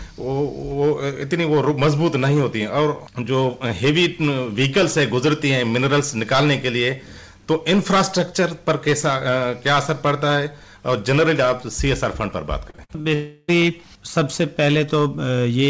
وہ اتنی وہ مضبوط نہیں ہوتی ہیں اور جو ہیوی ویکلس ہیں گزرتی ہیں منرلس نکالنے کے لیے تو انفراسٹرکچر پر کیسا کیا اثر پڑتا ہے اور جنرل آپ سی ایس آر فنڈ پر بات کریں بیسیکلی سب سے پہلے تو یہ